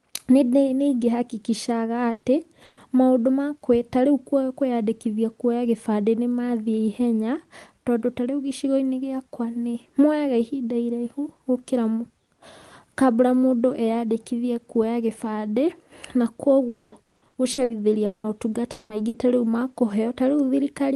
nĩ ingĩ hakikisha ga atĩ, maũndũ, tarĩu kwĩyandĩkithia kũoya gĩbandĩ nĩ mathiĩ ihenya, tondũ tarĩu gĩcigo-inĩ gĩakwa nĩ moyaga ihinda irĩraihu gũkira, kambũra mũndũ eyandĩkithie kwoya gĩbandĩ na kwoguo gũcerithĩria motungata maingĩ, tarĩu thirikari